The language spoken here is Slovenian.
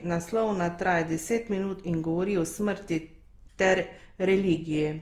naslovna traja deset minut in govori o smrti ter religiji.